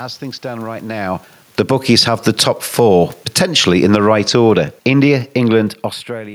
as things stand right now, the bookies have the top four, potentially in the right order India, England, Australia,